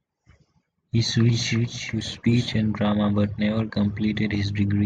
He switched to Speech and Drama but never completed his degree.